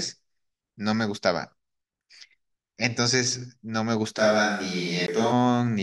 no me gustaba. Entonces, no me gustaba ni el reggaetón, ni